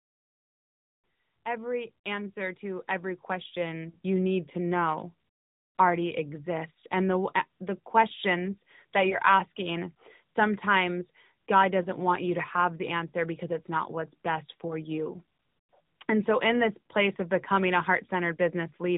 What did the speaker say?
Every answer to every question you need to know already exists. And the, the questions that you're asking, sometimes God doesn't want you to have the answer because it's not what's best for you. And so, in this place of becoming a heart centered business